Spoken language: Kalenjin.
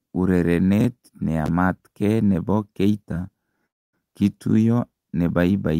urerenet neamat Kee nebo Keita kituyo nebaibaite